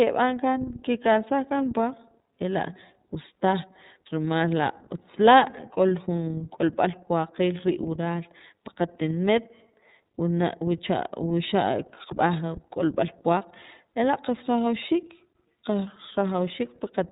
kib'an kaan kikalsaj kaan li puwaq ela' us taj rimal la' otzla' k'ol jun k'olb'al puwaqiil rii' pil qatinimet wana' wucha wuxa' kab'aj k'olb'al ela' qas rajawxiik pi